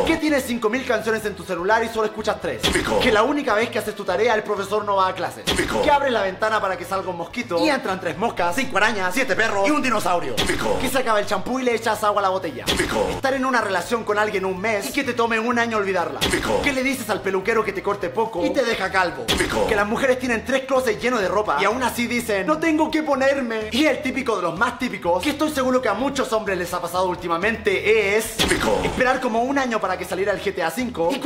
Que tienes 5000 canciones en tu celular y solo escuchas 3. Que la única vez que haces tu tarea el profesor no va a clase. Que abres la ventana para que salga un mosquito y entran tres moscas, 5 arañas, 7 perros y un dinosaurio. Que se acaba el champú y le echas agua a la botella. Estar en una relación con alguien un mes y que te tome un año olvidarla. Que le dices al peluquero que te poco. Y te deja calvo. Típico. Que las mujeres tienen tres closets llenos de ropa y aún así dicen, no tengo que ponerme. Y el típico de los más típicos, que estoy seguro que a muchos hombres les ha pasado últimamente, es... Esperar como un año para que saliera el GTA V y